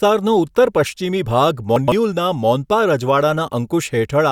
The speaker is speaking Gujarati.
વિસ્તારનો ઉત્તર પશ્ચિમી ભાગ મોન્યુલના મોન્પા રજવાડાના અંકુશ હેઠળ